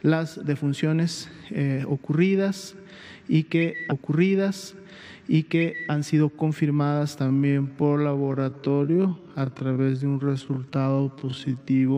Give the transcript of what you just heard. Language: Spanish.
las defunciones eh, ocurridas y que han sido confirmadas también por laboratorio a través de un resultado positivo